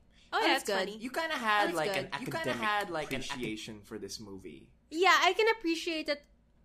"Oh yeah, it's funny. Oh, it's good." You kind of had like an academic appreciation for this movie. Yeah, I can appreciate it.